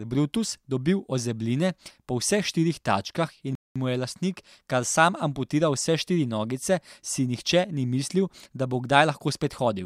Brutus dobil ozebline po vseh štirih tačkah in mu je lastnik kar sam amputiral vse štiri nogice, si nihče ni mislil, da bo kdaj lahko spet hodil.